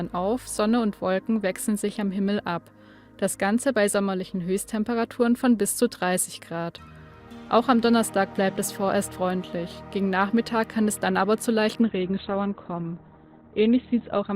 dann auf, Sonne und Wolken wechseln sich am Himmel ab. Das Ganze bei sommerlichen Höchsttemperaturen von bis zu 30 Grad. Auch am Donnerstag bleibt es vorerst freundlich. Gegen Nachmittag kann es dann aber zu leichten Regenschauern kommen. Ähnlich sieht es auch am